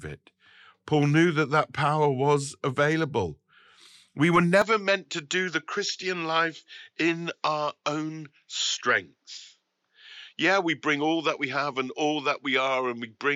it. Paul knew that that power was available. We were never meant to do the Christian life in our own strength yeah, we bring all that we have and all that we are, and we bring